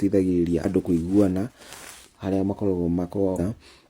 ĩteithagĩrĩrĩa andũ kwĩiguwana, harĩa makoragwo makoragwo